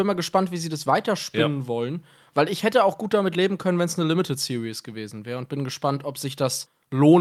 bin mal gespannt, wie sie das weiterspinnen ja. wollen. Weil ich hätte auch gut damit leben können, wenn es eine Limited Series gewesen wäre. Und bin gespannt, ob sich das lohnen